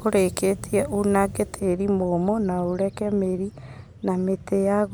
ūrikītie unange tīri mūmū na ureke mīri na mītī ya